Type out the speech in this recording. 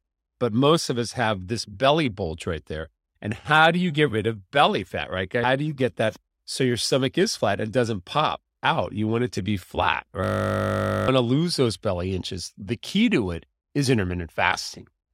But most of us have this belly bulge right there. And how do you get rid of belly fat, right? How do you get that so your stomach is flat and doesn't pop out? You want it to be flat, right? want to lose those belly inches. The key to it is intermittent fasting.